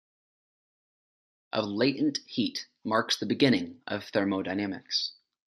The theory of latent heat marks the beginning of thermodynamics.